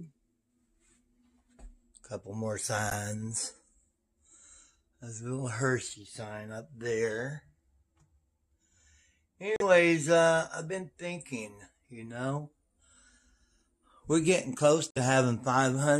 A Couple more signs. There's a little Hershey sign up there. Anyways, uh, I've been thinking, you know. We're getting close to having 500.